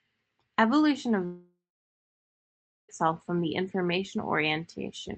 Evolution of itself from the information orientation